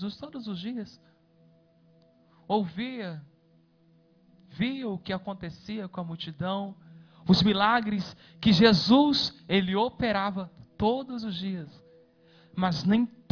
todos os dias. Ouvia via o que acontecia com a multidão, os milagres que Jesus ele operava todos os dias, mas nem